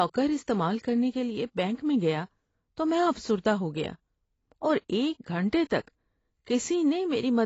لاکر استعمال کرنے کے لیے بینک میں گیا تو میں افسردہ ہو گیا اور ایک گھنٹے تک کسی نے میری مدد